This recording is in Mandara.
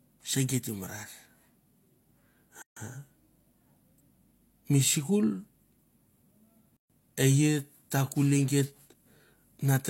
se geit i marar. mi sikul e ai ta kuli geit na